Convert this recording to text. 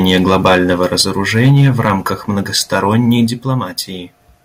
глобального разоружения в рамках многосторонней дипломатии.